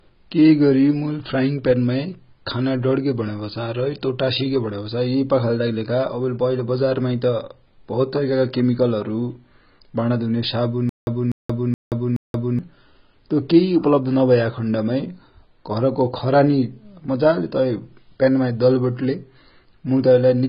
केइ गरि मुइले फ्राइङ पेन माइ खाना डडीगयो भनेपछा र त्यो टासिगयो भनेपछा, अब यै पखाल्दा कि लेखा अब पहिला बजार माइ बहुत तरिका का केमिकलहरु, भाडा धुने साबुन, त्यो केइ उपलब्द नभ​एका खन्डमाइ घर को खरानि मजाले पेन माइ दलबटीले मुइ तै लाइ